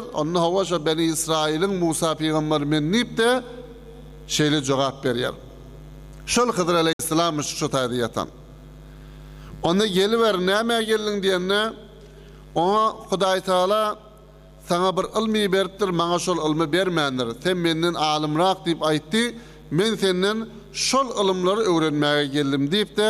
onun havaşa Beni İsrail'in Musa peygamber mennip de şeyle cevap veriyor. Şol Hıdır aleyhisselam şu taydı yatan. Onda geliver, ne gelin diyen ne? Ona Huday Teala sana bir ilmi beripdir, bana şol ilmi bermendir. Sen menden alimrak deyip aytti, men senden şol ilimleri öğrenmeye geldim deyip de